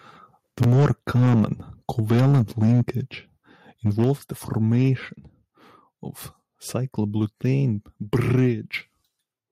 The more common covalent linkage involves the formation of a cyclobutane bridge.